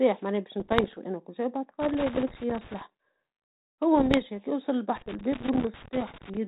معناها باش نطيشوا وكل شي من بعد قال لا بلاكشي يصلح ، هو وماشي هكا وصل بحذا الباب والمفتاح في يدو